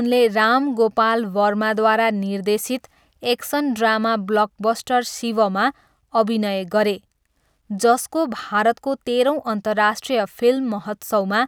उनले राम गोपाल वर्माद्वारा निर्देशित एक्सन ड्रामा ब्लकबस्टर शिवमा अभिनय गरे, जसको भारतको तेह्रौँ अन्तर्राष्ट्रिय फिल्म महोत्सवमा